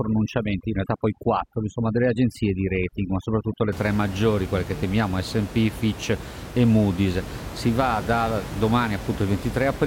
pronunciamenti, in realtà poi quattro, insomma, delle agenzie di rating, ma soprattutto le tre maggiori, quelle che mhm. temiamo, SP, Fitch e Moody's. Si va da domani, appunto il 23 aprile,